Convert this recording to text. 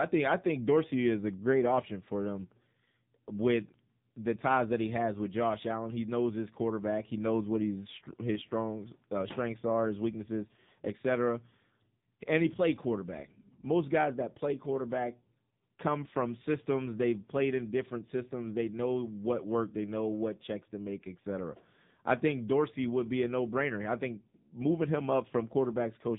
think I think Dorsey is a great option for them with the ties that he has with Josh Allen. He knows his quarterback. He knows what his his strong uh, strengths are, his weaknesses, etc. And he played quarterback. Most guys that play quarterback come from systems they've played in different systems. They know what work. They know what checks to make, etc. I think Dorsey would be a no brainer. I think moving him up from quarterbacks coach